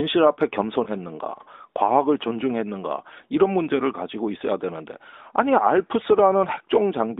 진실 앞에 겸손했는가, 과학을 존중했는가, 이런 문제를 가지고 있어야 되는데. 아니, 알프스라는 핵종 장비에